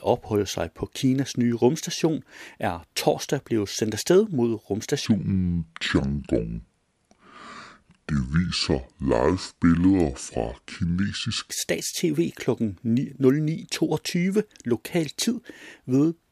opholde sig på Kinas nye rumstation, er torsdag blevet sendt afsted mod rumstationen Tiangong. Det viser live-billeder fra kinesisk statstv kl. 09.22 lokal tid ved